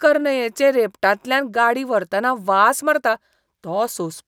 पल्लिकरनयचे रेबटांतल्यान गाडी व्हरतना वास मारता तो सोंसपाचो